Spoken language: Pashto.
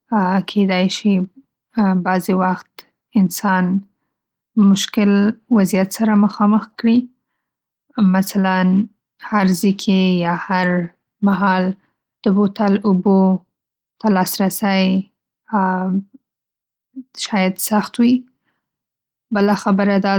کېدای شي انسان بعضې وخت د مشعل وضعیت سره مخامخ کړي. مثلا هر ځي کې یا هر محال د بوتل اوبو ته لاسرسی شاید سخت وي بله خبره دا